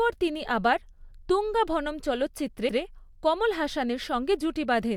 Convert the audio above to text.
তিনি আবার ‘তুঙ্গা ভনম’ চলচ্চিত্রে কমল হাসানের সঙ্গে জুটি বাঁধেন।